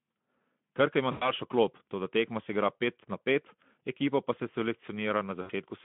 Krka ima daljšo klop, toda tekma se igra pet na pet, ekipo pa se selekcionira na začetku